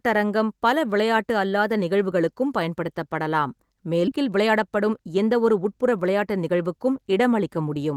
விளையாட்டரங்கம் பல விளையாட்டு அல்லாத நிகழ்வுகளுக்கும் பயன்படுத்தப்படலாம், மேலும் ஒலிம்பிக்கில் விளையாடப்படும் எந்தவொரு உட்புற விளையாட்டு நிகழ்வுக்கும் இடமளிக்க முடியும்.